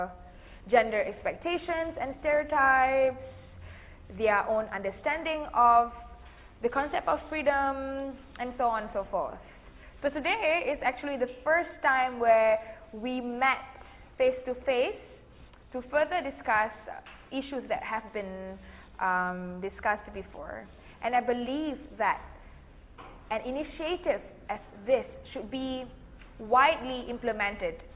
gender expectations and stereotypes, their own understanding of the concept of freedom, and so on and so forth. So today is actually the first time where we met face to face to further discuss issues that have been um, discussed before. And I believe that an initiative as this should be widely implemented,